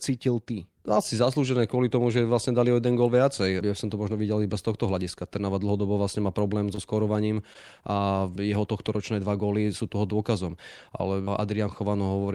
cítil ty? Asi zaslúžené kvôli tomu, že vlastne dali o jeden gol viacej. Ja som to možno videl iba z tohto hľadiska. Trnava dlhodobo vlastne má problém so skorovaním a jeho tohto ročné dva góly sú toho dôkazom. Ale Adrian Chovano